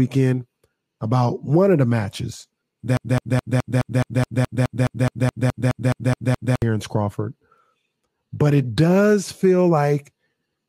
weekend about one of the matches that Terrence Crawford. But it does feel like